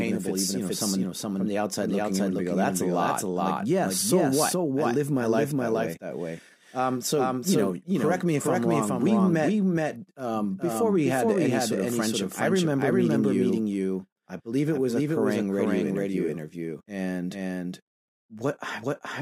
attainable, even if it's you know someone from the outside looking in would be go, that's a lot. I'm like, yes, yeah, so what? I live my life that way. Um, so you know, correct me if I'm wrong. We met um, before we had any sort of friendship. I remember meeting you. I believe it was a Kerrang radio interview, and what